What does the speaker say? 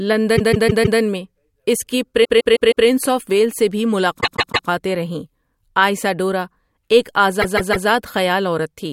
London میں اس کی پرنس آف ویلس سے بھی ملاقاتیں رہیں آئسا ڈورا ایک آزاد خیال عورت تھی ۔